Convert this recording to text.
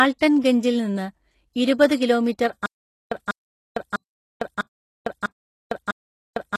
ഡാൾട്ടൻഗഞ്ചിൽ നിന്ന് ഇരുപത് കിലോമീറ്റർ സ്ഥിതിചെയ്യുന്നത്.